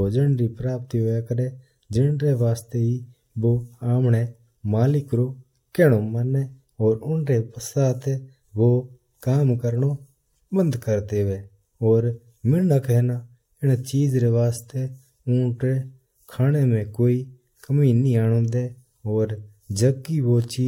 भोजन री प्राप्ति होया करा है तब तक ही बू कम्म क्रया करा है। वो आपणा मालिक रू खेनो मना उनरा पछात बू काम क्रनो बंद कर दैवा है। ज्यू मीनक इन री वास्ता ना ही बिना खाना मैं कोई कमी नीं आवण देवा है और जाकी